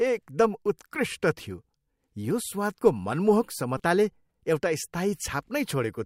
एकदम उत्कृष्ट थियो, यो स्वादको मनमोहक समताले एउटा स्थायी छाप नै छोडेको